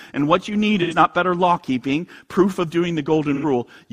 And what you need not better law keeping, proof of doing the golden rule. You